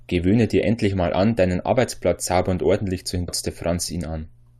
Gewöhne dir endlich mal an, deinen Arbeitsplatz sauber und ordentlich zu schnauzte Franz ihn an.